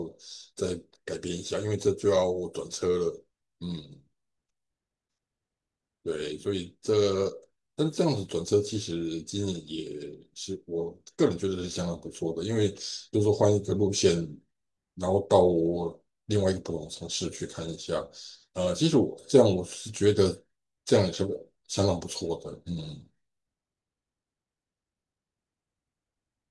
再改变一下，因为这就要转车了。嗯对，所以这个但这样子转车其实经营也是我个人觉得是相当不错的，因为就是说换一个路线，然后到另外一个不同的城市去看一下，呃，其实我这样我是觉得这样也是相当不错的，嗯。